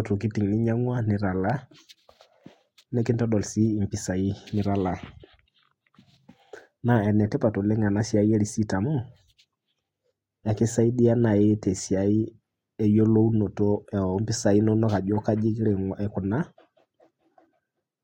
tokitin ninyang'ua nitalaa, nekintodol sii impisai nitalaa. Naa enetipat oleng' enasiai e receipt amu eikisaidia nai tesiai eyiolounoto ompisai inonok ajo kaji igira aikunaa